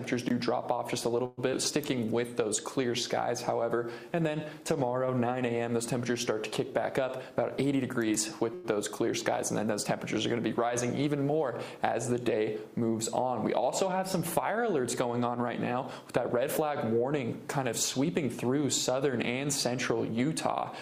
Temperatures do drop off just a little bit, sticking with those clear skies, however. And then tomorrow, 9 a.m., those temperatures start to kick back up, about 80 degrees with those clear skies. And then those temperatures are going to be rising even more as the day moves on. We also have some fire alerts going on right now with that red flag warning kind of sweeping through southern and central Utah.